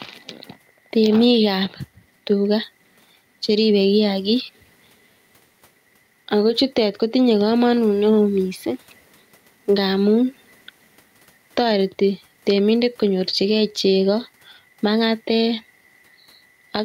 Temik ap tuga cheribe kiagik akochutek kotinye komonut neoo miising' ngaamun toreti temindet konyorchigei chego, mang'atet, ak